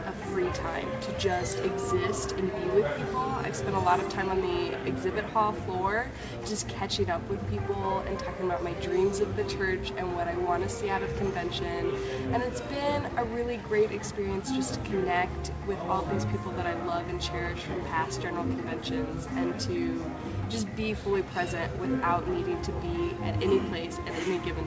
of free time to just exist and be with people. I've spent a lot of time on the exhibit hall floor just catching up with people and talking about my dreams of the church and what I want to see out of convention. And it's been a really great experience just to connect with all these people that I love and cherish from past general conventions and to just be fully present without needing to be at any place at any given